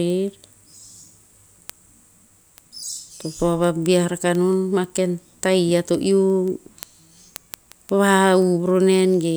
rer. To toa vaviah rakah non. Ma ken tahi ea to iu vahuv ro nen ge